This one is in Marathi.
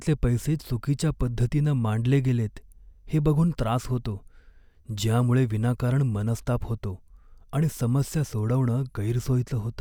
पैसे चुकीच्या पद्धतीनं मांडले गेलेत हे बघून त्रास होतो, ज्यामुळे विनाकारण मनस्ताप होतो आणि समस्या सोडवणं गैरसोयीचं होतं.